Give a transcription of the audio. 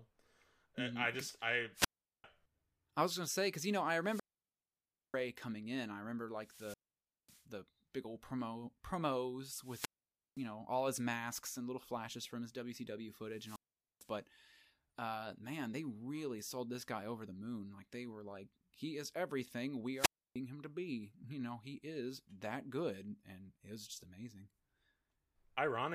uh, mm-hmm. I just I I was gonna say because you know I Rey coming in. I remember like the big old promo promos know all his masks and little flashes from his WCW footage But uh, man, they really sold this guy over the moon. Like they were like, he is everything we leading him to be. You know, he is that good, and it was just amazing.